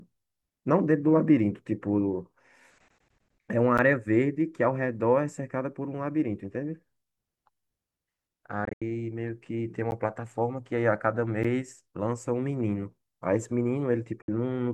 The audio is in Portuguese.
Não dentro do labirinto, tipo. É uma área verde que ao redor é cercada por um labirinto, entende? Aí meio que tem uma plataforma que aí a cada mês lança um menino. Aí esse menino, ele tipo, ele não, não